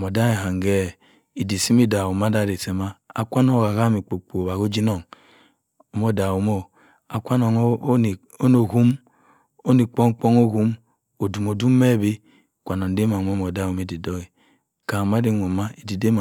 odegha ham beh, ediek si di daghe ’m ukwa onong ogami ikpi kpo wa koh ojenong odeghi moh. akwa onong oni bon- bon okum ojum ojum meh bi kwa- nong deh ma odaak mi ediek odok. kam ma keu owop meh edik dema